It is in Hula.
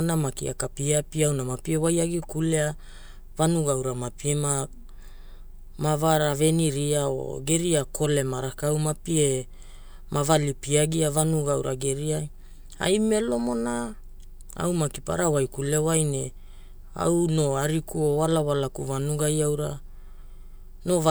nama kiaka pie apia auna mapie wai agi kulea vanuga aura mapie ma vara veniria o geria kolema rakau mapie ma vali pia gia vanuga aura geriai. Ai melomo na au maki para waikule wai ne au no ariku o walawakaku vanugai aura, no va